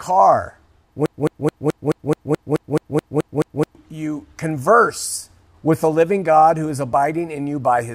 car, when you converse with the living God who is abiding in you by his